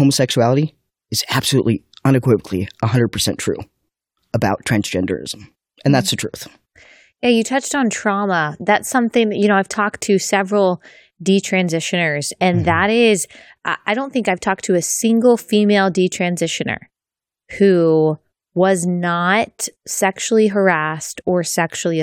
homosexuality is absolutely unequivocally 100% true about transgenderism. And that's the truth. Yeah, you touched on trauma. That's something, you know, I've talked to several detransitioners, and mm-hmm. that is, I don't think I've talked to a single female detransitioner who was not sexually harassed or sexually